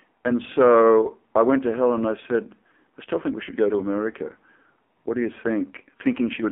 And so I went to Helen and I said, I still think we should go to America. What do you think? Thinking she would